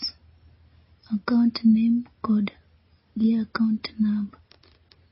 ,account name]cs kod gi account number[s]